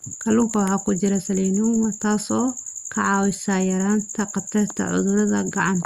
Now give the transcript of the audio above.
Kalluunka waxaa ku jira selenium, taas oo ka caawisa yaraynta khatarta cudurada gacanta.